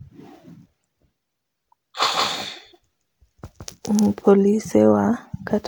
police wa kata